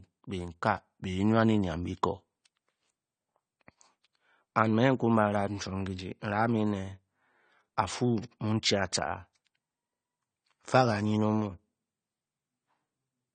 biikáá bjnwa ne enyambiko. mé ekú ba' ram. a'jn a-mm-chi a'-cáá. n'fa kanyn-omu